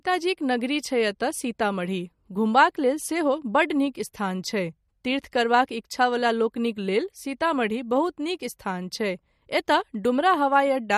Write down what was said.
सीताजीक नगरी छै एतय सीतामढ़ी, घूमबाक लेल सेहो बड्ड नीक स्थान छै, तीर्थ करबाक इच्छा वला लोकनिक लेल सीतामढ़ी बहुत नीक स्थान छै, एतय डुमरा हवाइअड्डा